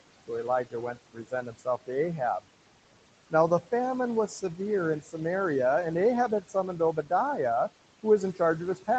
So Elijah went to present himself to Ahab. Now the famine was severe in Samaria, and Ahab had summoned Obadiah, who was in charge of his